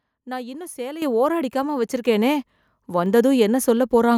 நான் இன்னும் சேலைய ஓரம் அடிக்காம வச்சிருக்கனே வந்ததும் என்ன சொல்ல போறாங்களோ.